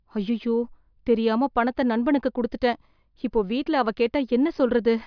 ஐயையோ தெரியாம பணத்த நண்பனுக்கு கொடுத்துட்டேன் இப்போ வீட்ல அவ கேட்டா என்ன சொல்றது